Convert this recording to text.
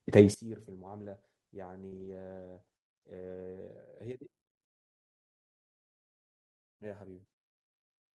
تيسير في المعامله يعني آه، آه، هي دي يا حبيبي